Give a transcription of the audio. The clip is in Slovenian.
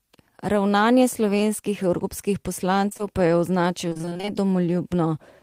Ravnanje slovenskih evropskih poslancev pa je označil za nedomoljubno,